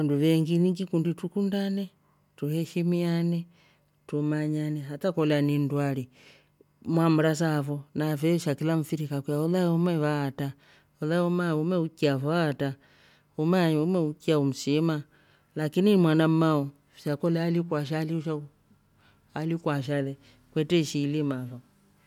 vandu veengi ni ngikundi tukundane tuheshimiane tumanayane hata kolya ni ndwari mamrasa afo naafesha kila mfiri kauiya olae umevaa arta. olae ume- umeuchiya fo atra. ulae umeuchya umsima lakini mwana mmao sha kolya ali kwasha lisho. alikwasha le kwetre eshiilima fo